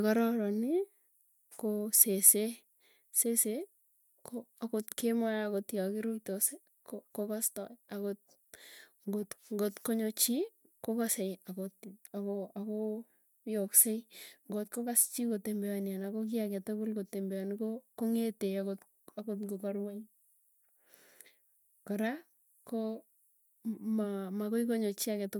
chekaroroni koo sesee, sesee ko akot kemoi akot yokirutos ii ko kogosto akot ngot ngotkonyo chii, kokasei ako ako yoksei ngotkokas chii, kotembeani ana ko kiiy age tukul kotembeani ko kong'ete akot akot ngokaruei koraa, koo ma makoi konyo chi ake